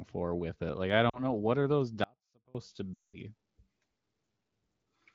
for with it. Like I don't know what are those dots supposed to be.